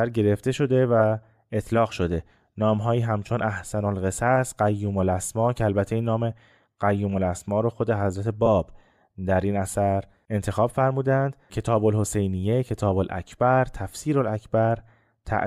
گرفته شده و اطلاق شده نامهایی همچون احسن القصص قیوم الاسما که البته این نام قیوم الاسما رو خود حضرت باب در این اثر انتخاب فرمودند کتاب الحسینیه کتاب الاکبر تفسیر الاکبر